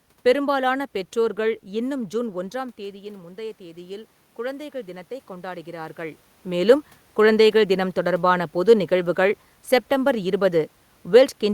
பெரும்பாலான பெற்றோர்கள் இன்னும் ஜூன் ஒன்றாம் தேதியின் முந்தைய தேதியில் குழந்தைகள் தினத்தைக் கொண்டாடுகிறார்கள், மேலும் குழந்தைகள் தினம் தொடர்பான பொது நிகழ்வுகள் செப்டம்பர் இருபது